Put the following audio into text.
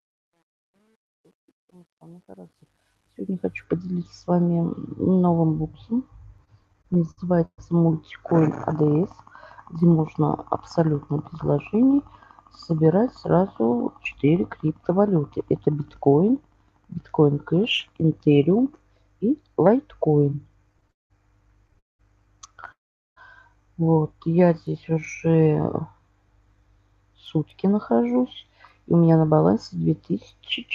Мое видео носит только информационный характер. Сегодня хочу поделиться с вами новым буксом. Называется мультикоин ADS. А где можно абсолютно без вложений собирать сразу 4 криптовалюты. Это биткоин, биткоин кэш, интериум и лайткоин. Вот, я здесь уже сутки нахожусь. И у меня на балансе